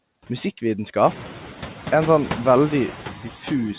Musikkvitenskap er en sånn veldig diffus